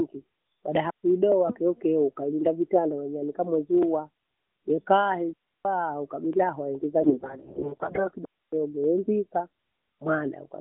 nyingi badaha kuidoa keo keo ukawinda vitana wanyama nikamwezua. Wekaa hezuaa ukamjaha wahengiza nyumbani ule ukadoa kidogo dogo wembika. Mwanae ukadoa